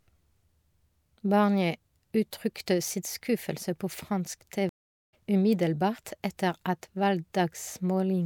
Barnier uttrykte sin skuffelse på fransk TV umiddelbart etter at valgdagsmålingene